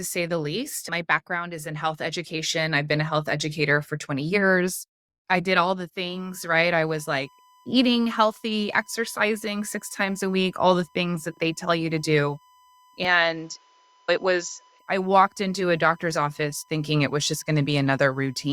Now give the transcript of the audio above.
say the least. My background is in health education. I've been a health educator for 20 years. I did all the things, right? I was like eating healthy, exercising six times a week, all the things that they tell you to do. And it was, I walked into a doctor's office thinking it was just going to be another routine